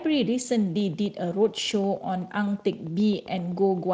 library recently did a roadshow on Ang Teck Bee and Goh